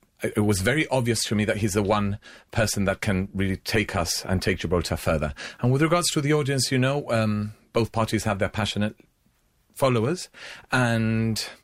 it was very obvious to me that he's the one person that can really take us and take Gibraltar further. And with regards to the audience, you know, um, both parties have their passionate followers, and